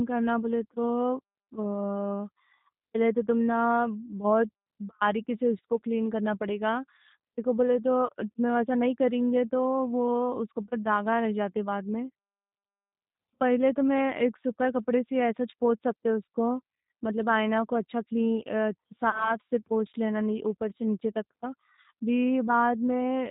کرنا بولے تو۔ پہلے تو تمنا بہت باریکی سے اس کو کلین کرنا پڑے گا۔ بولے تو ایسا نہیں کریں گے تو اس پر داغ رہ جاتے، بعد میں پہلے تمہیں ایک سوکھے کپڑے سے ایسا چھ پونچھ سکتے۔ اس کو مطلب آئینہ کو اچھا کلین۔ صاف سے پونچھ لینا، نہیں اوپر سے نیچے تک بھی۔ بعد میں